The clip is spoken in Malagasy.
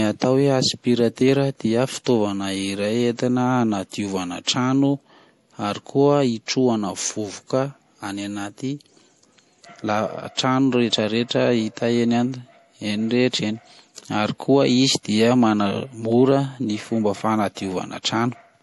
atao hoe aspiratera dia fitaovana iray ho entina hanadiovana trano ary koa hitrohana vovoka any anty lava_ trano retraretra hita eny an- eny rehetra eny ary koa izy dia manamora ny fomba fanadiovana trano.